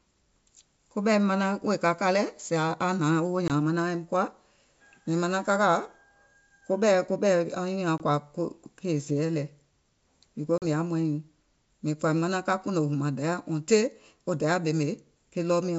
Ko ɓɛ̀iìm manaŋ ka ka lɛ̀, sèè aŋ hnȧŋ aŋ woò nyààŋ aŋ manaŋ aim koà, mìŋ manaŋ ka kà ko ɓɛ̀i ko ɓɛ̀i anyùùŋ nyaŋ kɔ̀à kèè zɛ̀yɛɛ̀ lɛ, because mìŋ yaà mɔìŋ nyuuŋ. Mìŋ kɔ̀à manaŋ kà nɔ̀ɔ̀ŋ hùmìè Dayà until wo Dayà ɓèmè ke ɗɔɔ miɛ̀ŋ